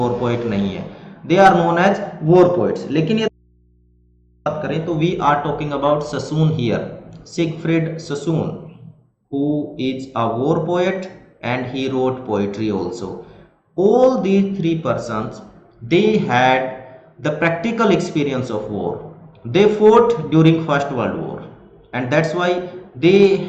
war poet नहीं है they are known as war poets लेकिन यदि बात करें तो we are talking about Sassoon here Siegfried Sassoon who is a war poet and he wrote poetry also all the three person they had the practical experience of war. They fought during First World War and that's why they